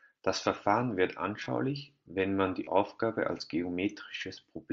Das Verfahren wird anschaulich, wenn man die Aufgabe als geometrisches